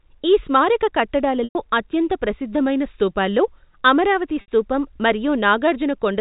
ఈ స్మారక కట్టడాలలో అత్యంత ప్రసిద్ధమైన స్థూపాల్లో, అమరావతి స్థూపం మరియు నాగార్జునకొండ